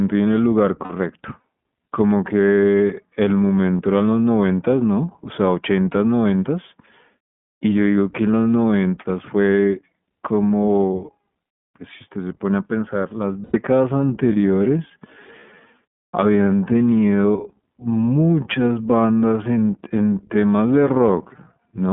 y en el lugar correcto. Como que el momento eran los noventas, ¿no? O sea, ochentas, noventas. Y yo digo que en los noventas fue como pues si usted se pone a pensar, las décadas anteriores habían tenido muchas bandas en, en temas de rock,